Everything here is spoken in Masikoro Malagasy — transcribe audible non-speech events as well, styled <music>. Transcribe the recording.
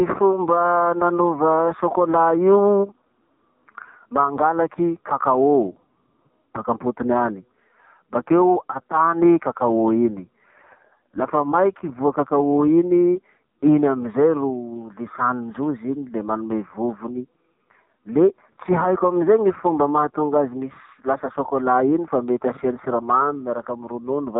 fomba nanova sokola io. Mangalaky cacao baka ampotony any, bakeo atany cacao iny, <noise> lafa maiky voa cacao iny, iny amizay ro lisanindrozy iny le manome vovony. Le tsy haiko amizay gny fomba mahatonga azy misy- lasa chocolat iny fa mety asiany siramamy miaraky amy ronono